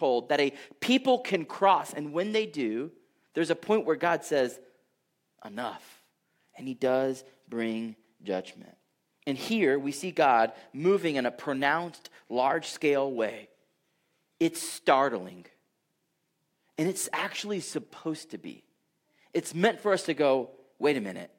that a people can cross, and when they do, there's a point where God says, Enough. And He does bring judgment. And here we see God moving in a pronounced, large scale way. It's startling. And it's actually supposed to be. It's meant for us to go, wait a minute.